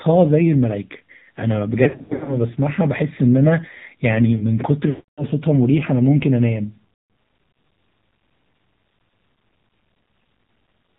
زي الملايكة أنا بجد كل ما بسمعها بحس إن أنا يعني من كتر صوتها مريح أنا ممكن أنام